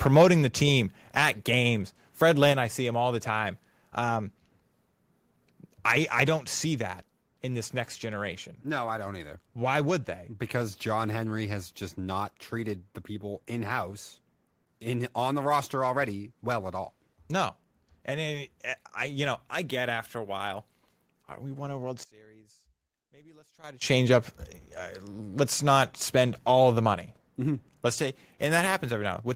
promoting the team at games. Fred Lynn, I see him all the time. Um, I I don't see that in this next generation. No, I don't either. Why would they? Because John Henry has just not treated the people in house, in on the roster already well at all. No, and it, uh, I you know I get after a while we won a World Series. Maybe let's try to change up. Uh, let's not spend all of the money. Mm-hmm. Let's say, and that happens every now with